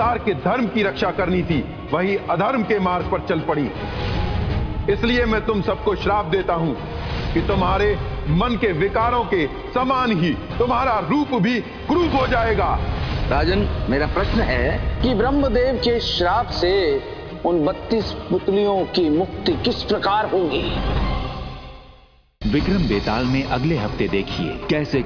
के धर्म की रक्षा करनी थी वही अधर्म के मार्ग पर चल पड़ी इसलिए मैं तुम सबको श्राप देता हूं कि तुम्हारे मन के विकारों के समान ही तुम्हारा रूप भी क्रूप हो जाएगा राजन मेरा प्रश्न है कि ब्रह्मदेव के श्राप से उन बत्तीस पुतलियों की मुक्ति किस प्रकार होगी विक्रम बेताल में अगले हफ्ते देखिए कैसे